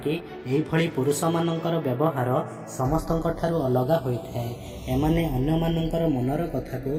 କି ଏହିଭଳି ପୁରୁଷମାନଙ୍କର ବ୍ୟବହାର ସମସ୍ତଙ୍କଠାରୁ ଅଲଗା ହୋଇଥାଏ ଏମାନେ ଅନ୍ୟମାନଙ୍କର ମନର କଥାକୁ